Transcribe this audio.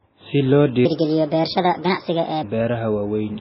Si loo dhiirigeliyo beerashada ganacsiga ee beeraha waaweyn.